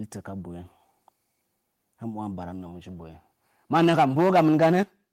alitɨtə ka boyen. Hɨn mɨ uya mɨ baranuunə mu nji boyen. Mannakam mə gamɨn ganə